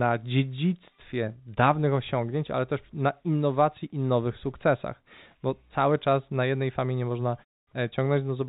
na dziedzictwie dawnych osiągnięć, ale też na innowacji i nowych sukcesach, bo cały czas na jednej famie nie można e, ciągnąć. No